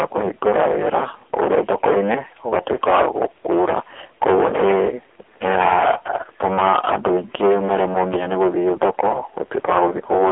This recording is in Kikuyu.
wa kũhingũra wĩra kũrĩa thoko-inĩ gũgatuĩka gwa kuura. Kwoguo nĩratũma andũ aingĩ maremwo nginya nĩ gũthiĩ thoko gũtuĩka wa gũthiĩ kũgũra